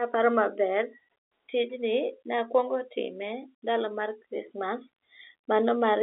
Kaparo maber tigni nakuongo time dalo mar chrismas mano mar